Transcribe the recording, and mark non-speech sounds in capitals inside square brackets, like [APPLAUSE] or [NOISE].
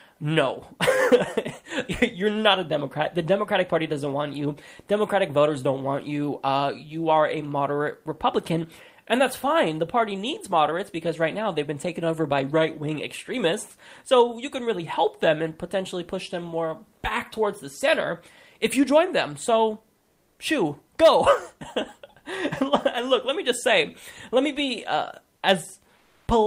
No. [LAUGHS] [LAUGHS] you're not a Democrat. The Democratic Party doesn't want you. Democratic voters don't want you. Uh, you are a moderate Republican. And that's fine. The party needs moderates because right now they've been taken over by right wing extremists. So you can really help them and potentially push them more back towards the center if you join them. So, shoo, go. [LAUGHS] and look, let me just say, let me be uh, as